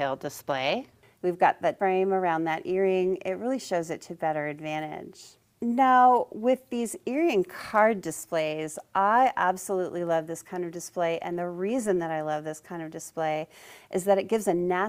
display, we've got the frame around that earring. It really shows it to better advantage. Now, with these earring card displays, I absolutely love this kind of display. And the reason that I love this kind of display is that it gives a natural